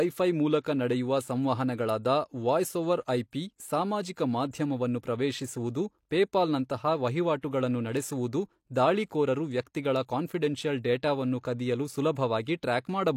wifi ಮೂಲಕ ನಡೆಯುವ ಸಂವಹನಗಳಾದ ವಾಯ್ಸ್ ಓವರ್ ಐಪಿ ಸಾಮಾಜಿಕ ಮಾಧ್ಯಮವನ್ನು ಪ್ರವೇಶಿಸುವುದು ಪೇಪಾಲ್ ನಂತಹ ವಹಿವಾಟುಗಳನ್ನು ನಡೆಸುವುದು ದಾಳಿಕೋರರು ವ್ಯಕ್ತಿಗಳ ಕಾಂಫಿಡೆನ್ಶಿಯಲ್ ಡೇಟಾವನ್ನು ಕದಿಯಲು ಸುಲಭವಾಗಿ ಟ್ರ್ಯಾಕ್